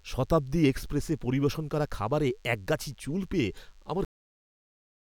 শতাব্দী এক্সপ্রেসে পরিবেশন করা খাবারে একগাছি চুল পেয়ে আমার